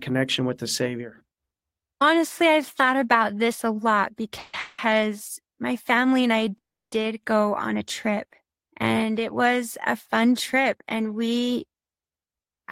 connection with the Savior? Honestly, I've thought about this a lot because my family and I did go on a trip and it was a fun trip. And we,